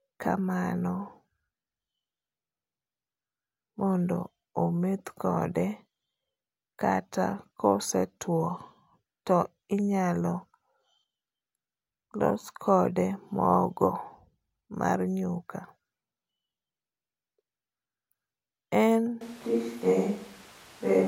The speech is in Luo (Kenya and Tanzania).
kamano mondo ometh kode ,kata kosetuo to inyalo los kode mogo mar nyuka, en tichne bedo